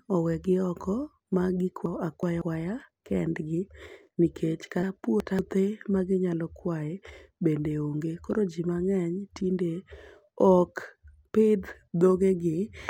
owegi oko ma gikwayo akwaya kendgi nikech kata puothe ma ginyalo kwaye bende onge. Koro ji mang'eny tinde ok pidh dhoge gi